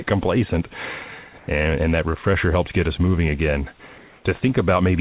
complacent, and, and that refresher helps get us moving again. To think about maybe